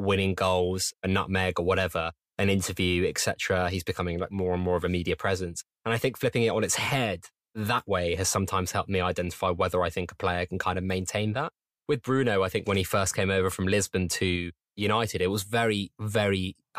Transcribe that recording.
winning goals, a nutmeg or whatever, an interview, etc.? He's becoming like more and more of a media presence. And I think flipping it on its head that way has sometimes helped me identify whether I think a player can kind of maintain that. With Bruno, I think when he first came over from Lisbon to United, it was very, very